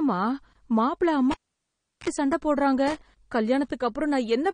என்னம்மா மாப்பிள அம்மா சண்டை போடறாங்க, கல்யாணத்துக்கு அப்புறம் நான் என்ன